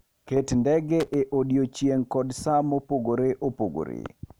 Ket ndege e odiechieng' kod sa mopogore opogore.